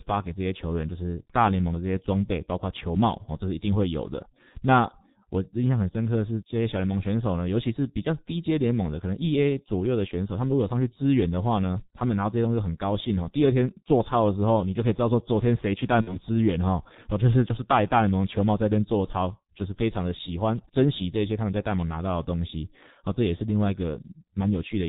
发给这些球员，就是大联盟的这些装备，包括球帽，哦，这是一定会有的。那我印象很深刻的是，这些小联盟选手呢，尤其是比较低阶联盟的，可能 E A 左右的选手，他们如果有上去支援的话呢，他们拿到这些东西很高兴哦。第二天做操的时候，你就可以知道说昨天谁去大联支援哈，然后就是就是带大联盟球帽在边做操，就是非常的喜欢珍惜这些他们在大联盟拿到的东西哦，这也是另外一个蛮有趣的